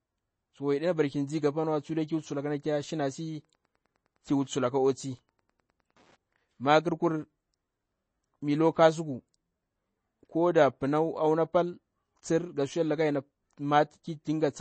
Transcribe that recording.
To yaɗabara ki ndza gabainwa. Tsude ki wuti sulaka tiya shinaa si, kiwuti sulaka otsi. makrkur kilo kasuku koda pinau auna pal ko tsir ga suyenllaka ya namati ki dinga tsap